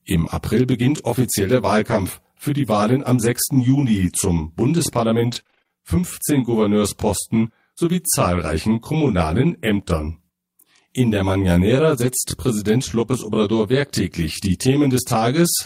Im April beginnt offiziell der Wahlkampf für die Wahlen am 6. Juni zum Bundesparlament, 15 Gouverneursposten sowie zahlreichen kommunalen Ämtern. In der Mañanera setzt Präsident López Obrador werktäglich die Themen des Tages,